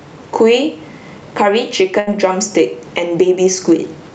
kuih curry chicken drumstick and baby squid